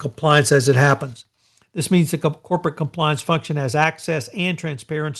compliance as it happens. This means the corporate compliance function has access and transparency